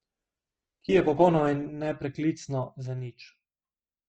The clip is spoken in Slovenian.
Ki je popolnoma in nepreklicno zanič.